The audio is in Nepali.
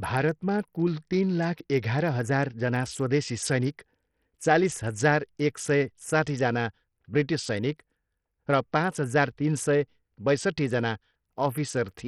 भारतमा कुल तिन लाख एघार हजारजना स्वदेशी सैनिक, चालिस हजार, एक सय, साठीजना ब्रिटिस सैनिक र पाँच हजार, तिन सय, बैसट्ठीजना अफिसर